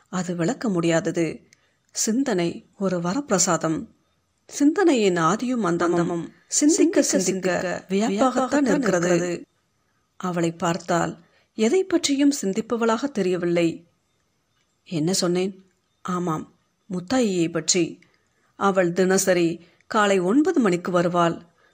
அது விளக்க முடியாதது சிந்தனை ஒரு வரப்பிரசாதம் சிந்தனையின் ஆதியும் அந்தமும் சிந்திக்க சிந்திக்க வியப்பாகத்தான் இருக்கிறது அவளை பார்த்தால் எதை பற்றியும் சிந்திப்பவளாக தெரியவில்லை என்ன சொன்னேன் ஆமாம் முத்தாயியை பற்றி அவள் தினசரி காலை ஒன்பது மணிக்கு வருவாள்